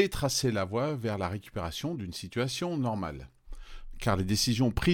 tracer la voie vers la récupération d'une situation normale car les décisions prises